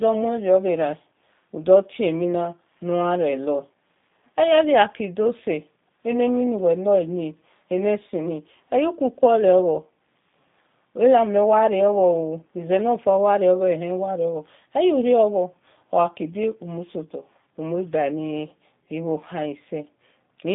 do muabhi udo tiemina nuarelo eyebhi ghaki dose onemhi nuwe loe ni ene sini uku kuole bho elamhen ughariobhor solefua welriobha when wel ariobhor urio bhor ogha ki bie umusoto umui bar ni imhokan nei sel